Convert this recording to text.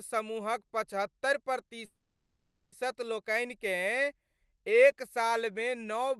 समूहक पचहत्तरि प्रतिशत लोकनिकेँ एक सालमे नव